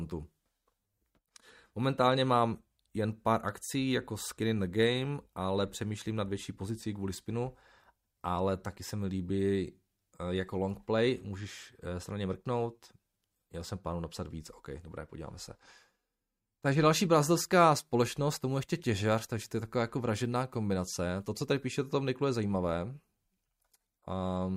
Momentálně mám jen pár akcí jako skin in the game, ale přemýšlím nad větší pozicí kvůli spinu, ale taky se mi líbí eh, jako long play, můžeš straně mrknout, já jsem plánu napsat víc, ok, dobré, podíváme se. Takže další brazilská společnost, tomu ještě těžař, takže to je taková jako vražedná kombinace. To, co tady píšete tam Niklu, je zajímavé. Um,